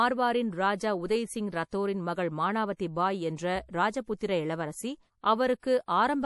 மார்வாரின் ராஜா உதய் சிங் ரத்தோரின் மகள் மானவதி பாய் என்ற ராஜபுத்திர இளவரசி அவருக்கு